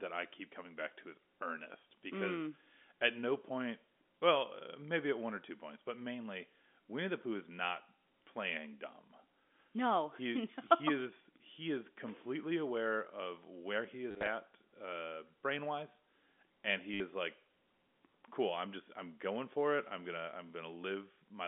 that I keep coming back to is earnest because mm. at no point well, maybe at one or two points, but mainly Winnie the Pooh is not playing dumb. No, he no. he is he is completely aware of where he is at, uh, brain wise, and he is like cool i'm just i'm going for it i'm gonna i'm gonna live my